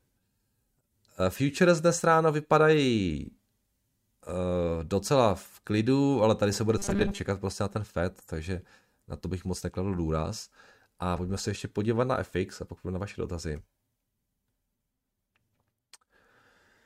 eh, futures dnes ráno vypadají Eh, docela v klidu, ale tady se bude celý den čekat prostě na ten FED, takže na to bych moc nekladl důraz. A pojďme se ještě podívat na FX a pak na vaše dotazy.